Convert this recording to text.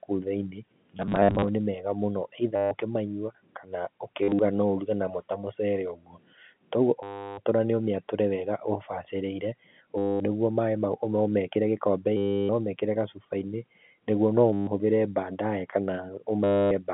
kũu thĩinĩ na maĩ mau nĩ mega mũno either ũkĩmanyua kana ũkĩruga no uruge namo ta mũcere ũguo, taũguo ũkĩmĩatũra nĩ ũmĩatũre wega ũbacĩrĩire nĩguo maĩ mau no ũmekĩre gĩkombe-inĩ ũmekĩre gacufa-inĩ nĩguo no ũmahũthĩre baadaye kana ũmaige